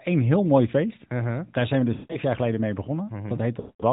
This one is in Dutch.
één heel mooi feest. Uh-huh. Daar zijn we dus jaar geleden mee begonnen. Mhm. Dat heet dan